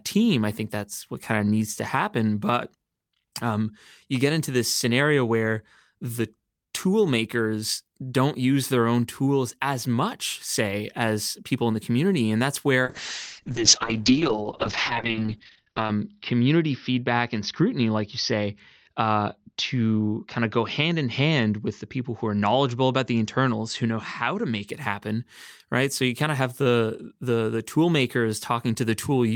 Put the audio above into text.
team. I think that's what kind of needs to happen. But um, you get into this scenario where the tool makers don't use their own tools as much, say, as people in the community. And that's where this ideal of having um, community feedback and scrutiny, like you say, uh, to kind of go hand in hand with the people who are knowledgeable about the internals, who know how to make it happen, right? So you kind of have the the, the tool makers talking to the tool